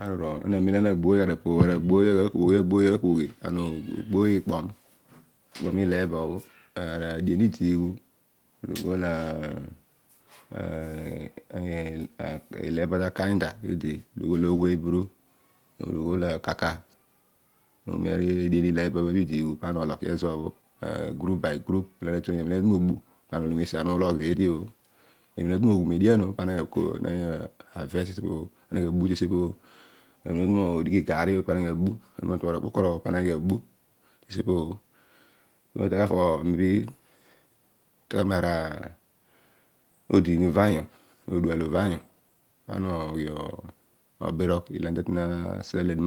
o, amem ana gboiy araapogh obho pana oghi oogboy iikpuom ileebobho. ara adien idi ghu ughol ah ileebo takainda idi. olo ughol oweiburu. olo ughol okaka. ooma ara adien ileebobho idiighu pana oloki ezobho ma group by group la ana ki mobu ana aloghom esiobho ana ulogh zeedi obho. Ana tu nroghum edian pana aghi abu tesiopobho. ana tu niodighi igarn o pana ghi abu. na tumo tobhom okpukoro o pana ghi abu. odiin uvanipi nodual ovanyu. pana oghi obirogh ilo ana ta tweni.